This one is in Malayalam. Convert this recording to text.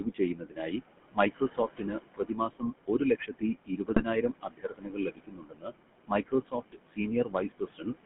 ചെയ്യുന്നതിനായി മൈക്രോസോഫ്റ്റിന് പ്രതിമാസം ഒരു ലക്ഷത്തി, ഇരുപതിനായിരം അഭ്യർത്ഥനകൾ ലഭിക്കുന്നുണ്ടെന്ന് മൈക്രോസോഫ്റ്റ് സീനിയർ വൈസ് പ്രസിഡന്റ്